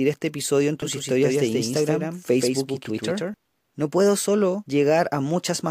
este episodio en tus historias de Instagram, Facebook y Twitter? No puedo solo llegar a muchas más